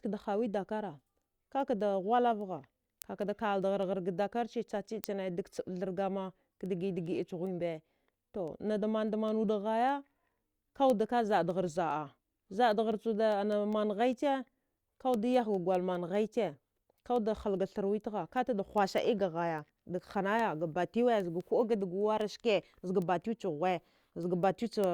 hawaya dakari ka hgwalava kladari ka dakara ziga caceci cine ka ka da wahalva ka da kla da hari hari ci dakara cicimbe da to ci thvagma ga di gida gida ci hwe mba, nada mna mna wude haya, da zadra zada zadara mna bayaci ka wude yahaya gwal mna hayaci ka wude hara thghawita ka ti da hu hwasiga ahaya, dga himaya to bituwe kudga da wara cki, zga bituwe hwe, zga batuwe ga